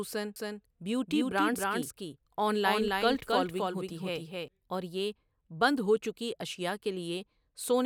beauty brands کی online cult following ہوتی ہے، اور یہ بند ہو چکی اشیاء کے لیے سونے